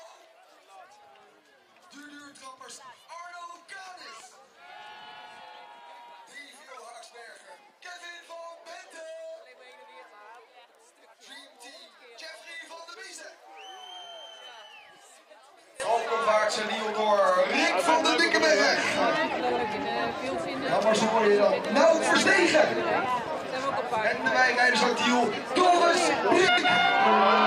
Duurduurtrappers Arno Kanis. Divio Harksbergen. Kevin van Bente. Dream Team Jeffrey van der Biezen. Valkenvaartse Lieldoor Rick van de Dikkenberg. Ja, nou, maar zo hoor je dan. Nou, Verstegen. En de wijnrijders uit Tiel. Ja, dat is ook mee. Oh,